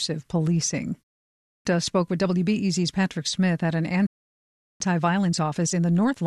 policing. Gupta spoke with WBEZ's Patrick Smith at an anti violence office in the North